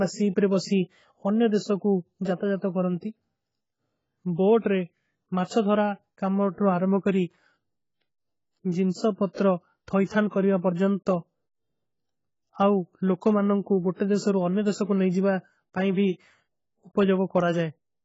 ସୀପରେ ବସୀ ଅନ୍ଯ ଦେଶୋଂ କୋ ଜାତା ଜାତା। କରନତୀ ବୋର୍ଟ କେଂବା ସୀପରେ ବସୀ ଅନ୍ଯ ଦେଶୋଂ କୋ ଜାତା ଜାତା କରନତୀ।